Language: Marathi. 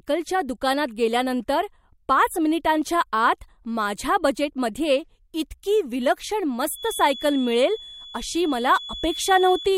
सायकलच्या दुकानात गेल्यानंतर पाच मिनिटांच्या आत माझ्या बजेटमध्ये इतकी विलक्षण मस्त सायकल मिळेल अशी मला अपेक्षा नव्हती.